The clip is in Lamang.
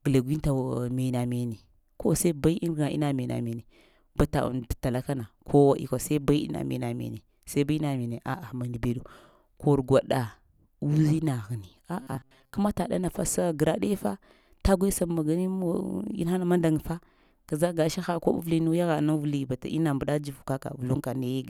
glagiwunta mena-mene, ko sai bai irin inna mene-mene, bata und tala kana ko ba sai bai in inna mena mene, sai bai in mena-mene a'a mandaya bedu, kor gwaɗa uzinaghni a'a kəmata ɗana fa sa graɗe fa taguy we sa manayiy inaha mannday fa, kaza gashi ha koɓu av'linu yagha anun vəli kata inna mbaɗa dzov kuka vulunka nayegira